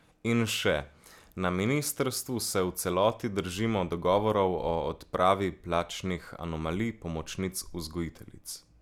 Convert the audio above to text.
In še: 'Na ministrstvu se v celoti držimo dogovorov o odpravi plačnih anomalij pomočnic vzgojiteljic.